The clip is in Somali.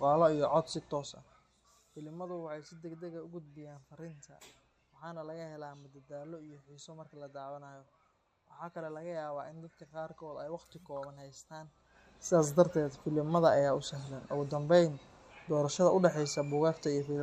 muuqaallo iyo cod si toos ah. Filimadu waxay si degdeg ah u gudbiyaan farriinta, waxaana laga helaa madadaalo iyo xiiso marka la daawanayo. Waxaa kaloo laga yaabaa in dadka qaarkood ay waqti kooban haystaan, sidaas darteed filimada ayaa u sahlan. Ugu dambeyn, doorashada u dhaxeysa buugaagta iyo